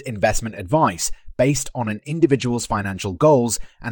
investment advice based on an individual's financial goals and